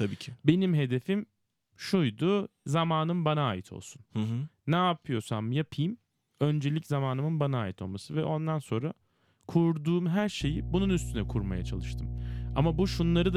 tabii ki. Benim hedefim şuydu, zamanım bana ait olsun. Hı hı. Ne yapıyorsam yapayım, öncelik zamanımın bana ait olması ve ondan sonra kurduğum her şeyi bunun üstüne kurmaya çalıştım. Ama bu şunları